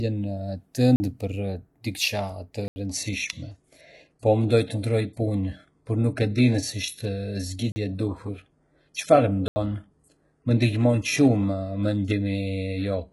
tënde për diçka të rëndësishme... po mendoj të ndërroj punë, por nuk e di nëse është zgjedhja e duhur. Çfarë mendon? Më ndihmon shumë mendimi yt.